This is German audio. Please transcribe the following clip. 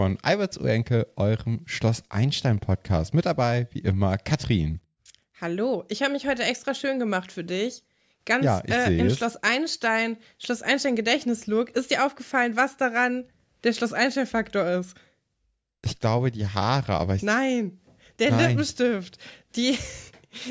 von Alberts Urenkel, eurem Schloss Einstein Podcast. Mit dabei, wie immer, Katrin. Hallo, ich habe mich heute extra schön gemacht für dich. Ganz ja, äh, im Schloss Einstein, Schloss Einstein Gedächtnislook. Ist dir aufgefallen, was daran der Schloss Einstein Faktor ist? Ich glaube die Haare, aber ich. Nein, der Nein. Lippenstift. Die,